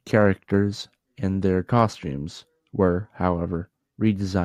characters and their costumes were, however, re-designed